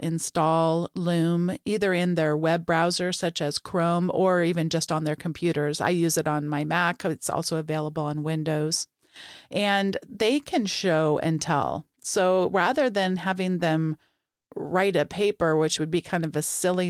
install Loom either in their web browser, such as Chrome, or even just on their computers. I use it on my Mac, it's also available on Windows. And they can show and tell. So rather than having them write a paper, which would be kind of a silly